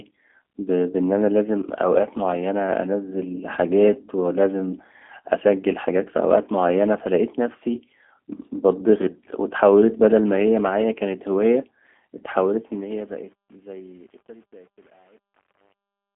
ب- بان انا لازم اوقات معينة انزل حاجات ولازم اسجل حاجات في اوقات معينة فلقيت نفسي بتضغط وتحولت بدل ما هي معايا كانت هواية اتحولت ان هي بقت زي ابتدت بقت تبقى عبء عليا ان انا